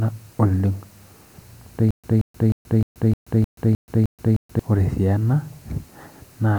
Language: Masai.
oleng. Nintoki ore si ena, naa